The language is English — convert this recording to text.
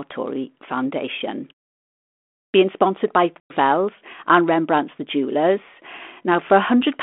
Sartori Foundation. being sponsored by Gravells and Rembrandt's The Jewelers. Now, for